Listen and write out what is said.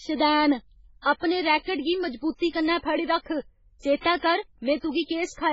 शदैन। अपने रैकट गी मजबूती कन्नै फड़ी रक्ख। चेतै कर में तुगी केह् सखाया